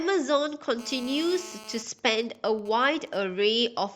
Amazon continues to spend a wide array of